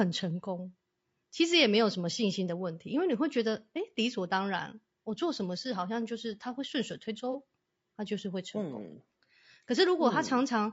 很成功，其实也没有什么信心的问题，因为你会觉得，哎，理所当然，我做什么事好像就是他会顺水推舟，他就是会成功。可是如果他常常